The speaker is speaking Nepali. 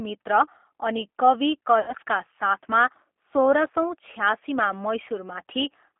मित्र अनि कवि कलशका साथमा सोह्र सौ छयासीमा मैसुरमाथि